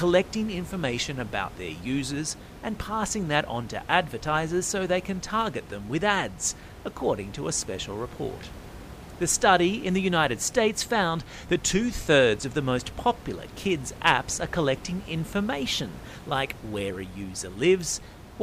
collecting information about their users and passing that on to advertisers so they can target them with ads, according to a special report. The study in the United States found that two thirds of the most popular kids' apps are collecting information, like where a user lives,